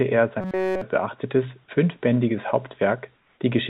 er sein weltweit beachtetes fünfbändiges Hauptwerk „Die